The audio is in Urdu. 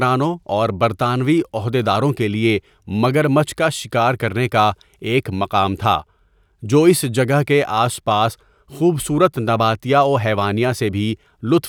حکمرانوں اور برطانوی عہدیداروں کے لئے مگرمچھ کا شکار کرنے کا ایک مقام تھا جو اس جگہ کے آس پاس خوبصورت نباتیہ وحیوانیہ سے بھی لطف